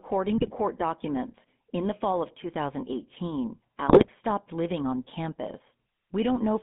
According to court documents, in the fall of 2018, Alex stopped living on campus we don't know